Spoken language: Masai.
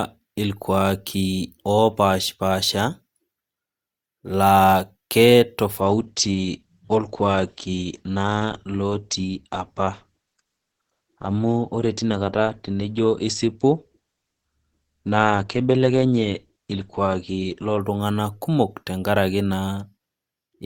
ilkuaaki oopaasha laakitafuati olkuaki apa amu ora kata